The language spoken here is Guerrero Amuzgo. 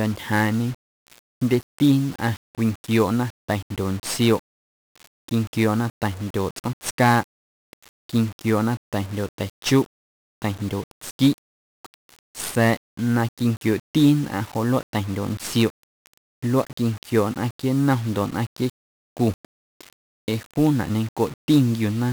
ñjaaⁿñe jndyeti nnꞌaⁿ cwinquiooꞌna ta̱jndyooꞌ ntsioꞌ quinquiooꞌna ta̱jndyooꞌ tsꞌoom tscaaꞌ quinquiooꞌna ta̱jndyooꞌ ta̱chuꞌ ta̱jndyooꞌ tsquiꞌ sa̱a̱ na quinquiooꞌti nnꞌaⁿ joꞌ luaꞌ ta̱jndyooꞌ ntsioꞌ luaꞌ quinquiooꞌ nnꞌaⁿ nquienom ndoꞌ nnꞌaⁿ nquieecu ee juunaꞌ ñencooꞌti nquiuna